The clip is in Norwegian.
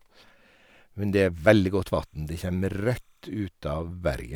Men det er veldig godt vatn, det kjem rett ut av berget.